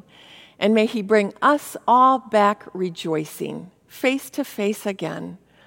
And may he bring us all back rejoicing, face to face again,